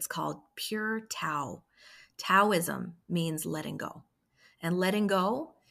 called pure Tao. Taoism means letting go. And letting go